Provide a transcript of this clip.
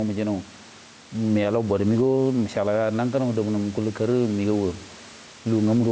dumuyo melo bor mago me callau mange karri mego ga lugu gamuro